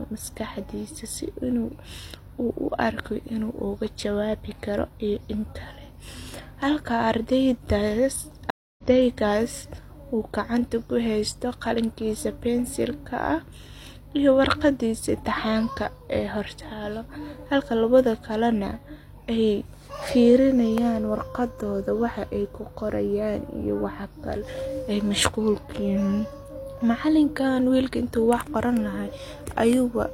lagu kasbado dadaal iyo dulqaad, taasoo dhalinyarada ka caawinaysa in ay yeeshaan aragti fog, ixtiraam, iyo faham qoto dheer oo ku aaddan